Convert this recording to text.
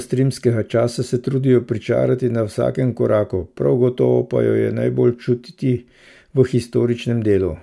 rimskega časa se trudijo pričarati na vsakem koraku, prav gotovo pa jo je najbolj čutiti v Historičnem delu.